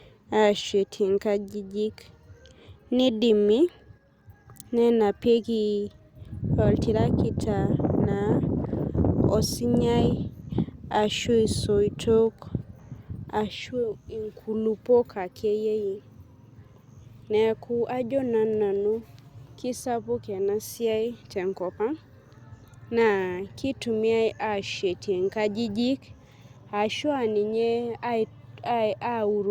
ashetie nkajijik nidimi nenapieki oltarakita osinyai ashu isoitoj ashu inkulupuok akeyie neaku ajo na nanu kesapuk enasiai tenkop aang na kitumiai ashetie nkajijik ashu nye